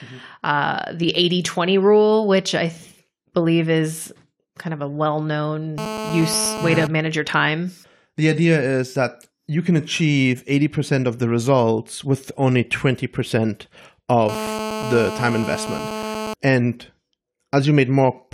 Mm-hmm. Uh, the 80 20 rule, which I believe is kind of a well-known use way yeah. to manage your time. The idea is that you can achieve 80% of the results with only 20% of the time investment. And as you made more